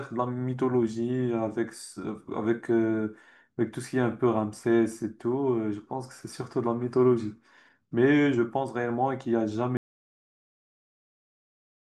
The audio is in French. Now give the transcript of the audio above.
de la mythologie avec, ce- avec, euh, avec tout ce qui est un peu Ramsès et tout. euh, je pense que c'est surtout de la mythologie. Mais je pense réellement qu'il n'y a jamais